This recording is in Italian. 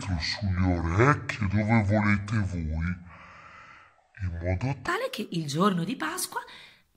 sulle orecchie, dove volete voi, in modo tale che il giorno di Pasqua